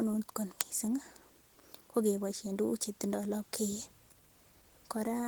kot mising kokebaishenbtuguk chetinye lapkeiyet kora